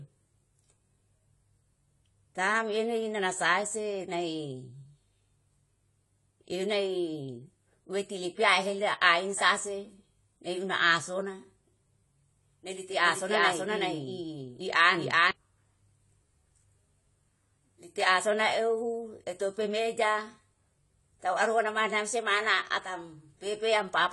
tam ene ine sae nai enai wekilipia hela aensa sase neuna ahsona neliti ahsona nai i an. Liti ahsona eu etopemeja tau aru ona manam semana atam pepe am papa